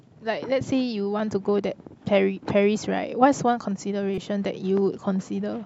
like let's say you want to go that Pari~ Paris right what is one consideration that you would consider